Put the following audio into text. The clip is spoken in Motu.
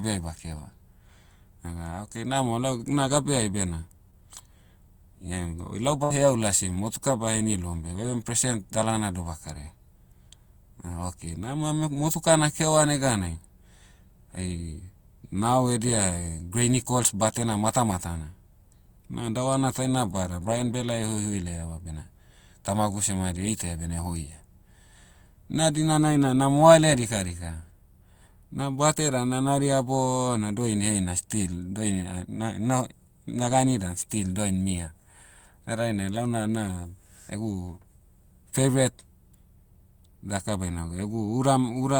gabeai ba'kehoa. Naga okay namo lau- na gabeai bena. Ia eme gau oi lau ba'heau lasim motuka ba'heni loum beh oiem present dalana do'bakaraia. okay nama mo- motuka na'kehoa neganai, ai, nao edia greinikols batena matamatana, na davana taina bada brian bell ai hoihoi laiava bena, tamagu seh madi eitaia bena hoia. Na dinanai na na'moale dikadika. Na bate dan na'naria bona doini heina still, doini- ah- na- naho- nagani dan still doin mia. Na dainai launa na, egu, favourite, daka baina gwa egu ura-